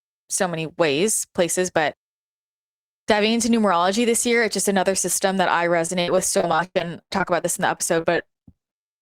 so many ways, places, but diving into numerology this year, it's just another system that I resonate with so much. And I talk about this in the episode, but